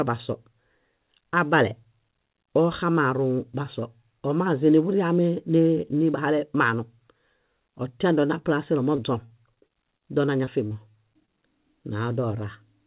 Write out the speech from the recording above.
Abale, oxamarũ baso, omazim niḃuriame ni- nibahale maanu. Otindo naplaselomoźon, donañafimo, naodora.